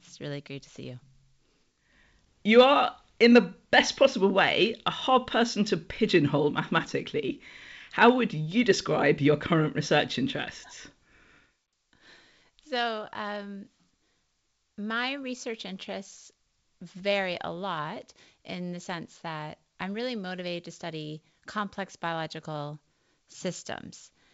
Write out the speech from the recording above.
It's really great to see you. You are in the best possible way, a hard person to pigeonhole mathematically, how would you describe your current research interests? So, um, my research interests vary a lot in the sense that I'm really motivated to study complex biological systems.